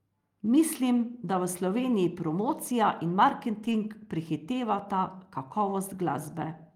Mislim, da v Sloveniji promocija in marketing prehitevata kakovost glasbe.